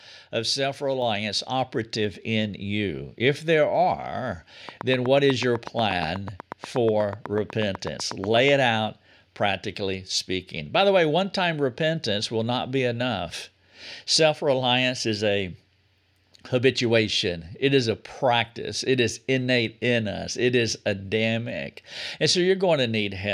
of self reliance operative in you? If there are, then what is your plan for repentance? Lay it out practically speaking. By the way, one time repentance will not be enough. Self reliance is a habituation. It is a practice. It is innate in us. It is Adamic. And so you're going to need